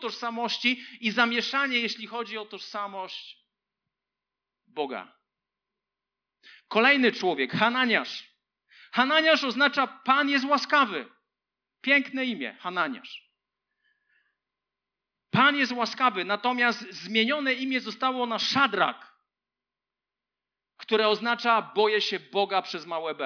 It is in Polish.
tożsamości i zamieszanie, jeśli chodzi o tożsamość Boga. Kolejny człowiek, Hananiasz. Hananiasz oznacza Pan jest łaskawy. Piękne imię, Hananiasz. Pan jest łaskawy, natomiast zmienione imię zostało na Szadrak, które oznacza boję się Boga przez małe